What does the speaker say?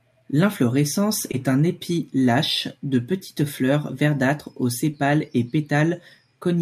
L'inflorescence est un épi lâche de petites fleurs verdâtres aux sépales et pétales